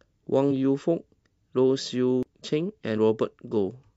Wong Yoon Wah Low Swee Chen and Robert Goh